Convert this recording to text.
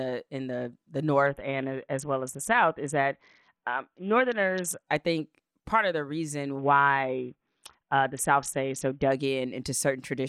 the in the the North and as well as the South, is that um, Northerners, I think, part of the reason why uh, the South stays so dug in into certain